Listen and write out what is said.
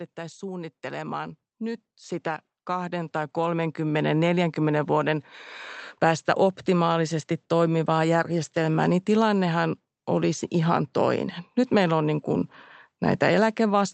lähdettäisiin suunnittelemaan nyt sitä kahden tai 30, 40 vuoden päästä optimaalisesti toimivaan järjestelmään, niin tilannehan olisi ihan toinen. Nyt meillä on niin kuin näitä eläkevastuuta,